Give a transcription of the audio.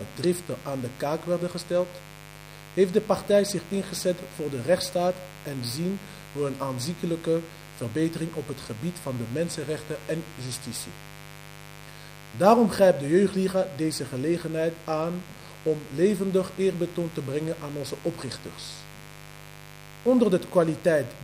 driften aan de kaak werden gesteld, heeft de partij zich ingezet voor de rechtsstaat en zien we een aanzienlijke verbetering op het gebied van de mensenrechten en justitie. Daarom grijpt de Jeugdliga deze gelegenheid aan om levendig eerbetoon te brengen aan onze oprichters. Onder de kwaliteit